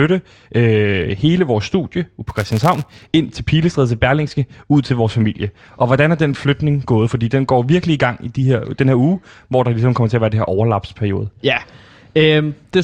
flytte øh, hele vores studie på Christianshavn ind til Pilestræde til Berlingske, ud til vores familie. Og hvordan er den flytning gået? Fordi den går virkelig i gang i de her, den her uge, hvor der ligesom kommer til at være det her overlapsperiode. Ja, øh, det